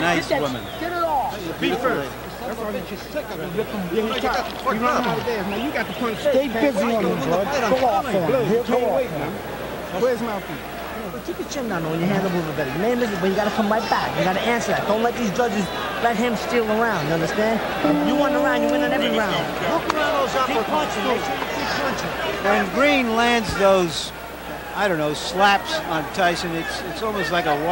nice get, woman. Get it off. Be first. Everybody just sick of it. You Now you got to punch. Stay busy on him, bud. Go off him. go off him. Where's Malcolm? Keep your chin down when your hands are moving better. You may miss it, but you gotta come right back. You gotta answer that. Don't let these judges let him steal around, you understand? You won the round, you win on every round. around those Make sure you keep punching. When Green lands those, I don't know, slaps on Tyson, it's it's almost like a